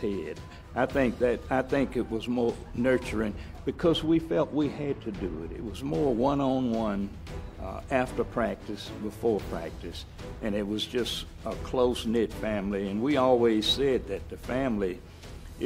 head. I think that I think it was more nurturing because we felt we had to do it. It was more one-on-one uh, after practice, before practice, and it was just a close-knit family. And we always said that the family